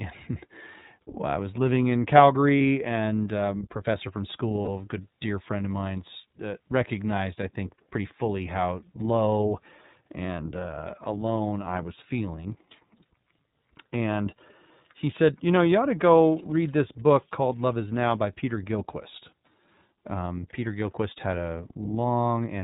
in, well, I was living in Calgary, and um, professor from school, good dear friend of mine, uh, recognized I think pretty fully how low and uh, alone I was feeling, and he said, "You know, you ought to go read this book called Love Is Now by Peter Gillquist." Um, Peter Gillquist had a long and